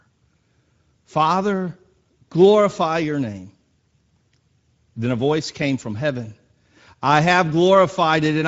Father, glorify your name. Then a voice came from heaven I have glorified it, and